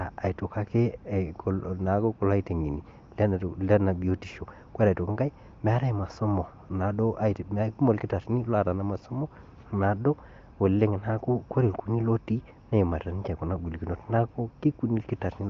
aitoki ake kulo aitengeni le ana biotisho, kore aitoki inkae meatae masomo naado mekumok irkitarini oota ana masomo amuu naado oleng, naaku koree lkunyii lotii neimarita ninche kuna ingolikinot, neaku kekunyii irkitarini